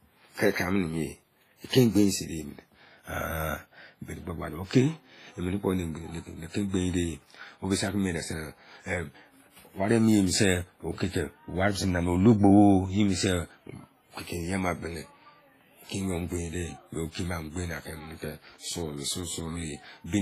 pre mọ e dain gbein sin e mẹnẹ kpo gba nẹ okay, warẹ mẹ mi yọu bọ sẹ okẹ dọ warẹ bọ sẹ ologbọ o oke mo ma gbe-nẹkẹ so mẹ ma sọ mạ, baini